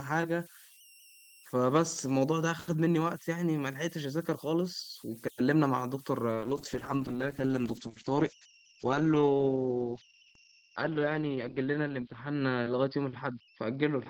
حاجة فبس الموضوع ده أخد مني وقت يعني ما لحقتش أذاكر خالص واتكلمنا مع الدكتور آه، لطفي الحمد لله كلم دكتور طارق وقال له قال له يعني أجل لنا الامتحان لغاية يوم الأحد فأجله